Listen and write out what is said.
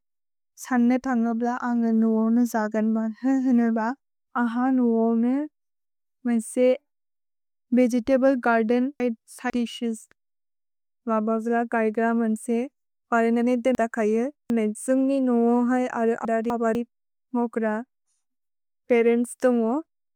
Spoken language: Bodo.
जने तन्ग ब्ल अन्गेर् नुओव् न जगन् ब, हेअल्थ् अरेर् ब। अह नुओव् मे, मन्से, वेगेतब्ले गर्देन् सिदे दिशेस्। मब्लब गैग्र मन्से, फरिनने तेन् नन्त खैए, सुम्नि नुओव् है अरेर् अबदरि मोक्र, परेन्त्स् तुमो,